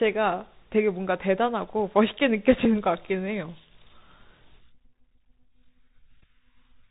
자체가 되게 뭔가 대단하고 멋있게 느껴지는 것 같긴 해요.